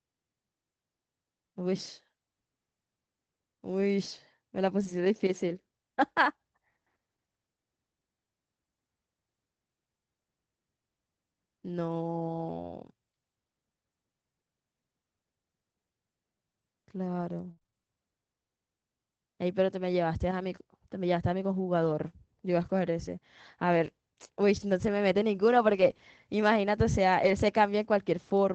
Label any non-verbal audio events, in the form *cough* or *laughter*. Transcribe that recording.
Uy, uy, me la pusiste difícil. No, claro. Ey, pero te me llevaste a mi, te me llevaste a mi conjugador. Yo iba a escoger ese. A ver, *tsk* uy, no se me mete ninguno porque imagínate, o sea, él se cambia en cualquier